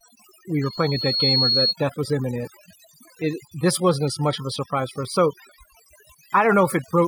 we were playing a dead game or that death was imminent it this wasn't as much of a surprise for us so i don't know if it broke